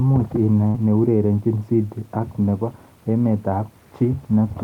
imuch inai neurerenjin Sidi ak nebo emet ab chi netui.